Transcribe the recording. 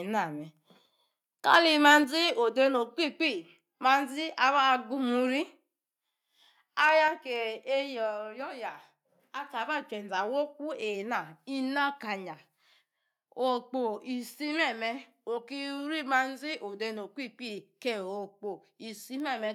ename, kali- manzi ode nokpi kpi, manzi abagbimuri, aya- keya o̱yo̱ya akaba- chuenze awoku ena- inakanya. Okpo isimeme okirimanzi ode- Nokpikpi ke okpo isimeme